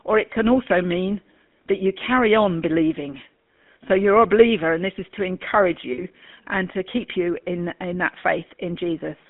or it can also mean that you carry on believing. So you're a believer, and this is to encourage you and to keep you in, in that faith in Jesus.